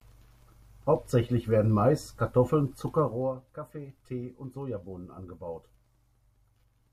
Hauptsächlich werden Mais, Kartoffeln, Zuckerrohr, Kaffee, Tee und Sojabohnen angebaut.